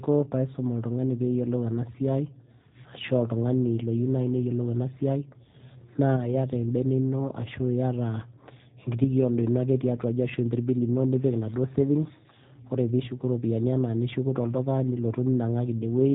pee aisum oltungani pee eyiolou ena siai, ashu oltungani oyieu naaji neyiolou ena siai, naa iyata ebene ino ashu iyata enkiti kiodo ino ake tiatua aji ashu empirbil ino, nipik inaduoo savings. ore pee ishuku iropiyiani anaa inishuku tolduka nilotu ninang'aki ine wueji,